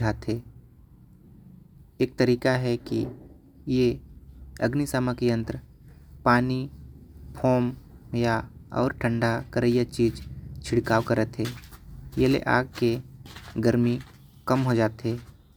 बुझाते एक तरीका हे। कि अग्नि समक यंत्र पानी फोम ओर ठंडा करे ल चीज छिड़काव करत हे। ए ले आग क गर्मी कम हो जाते